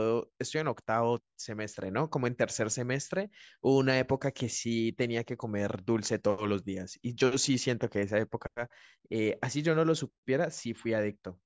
todo, estoy en octavo semestre, ¿no? Como en tercer semestre, hubo una época que sí tenía que comer dulce todos los días. Y yo sí siento que esa época, eh, así yo no lo supiera, sí fui adicto.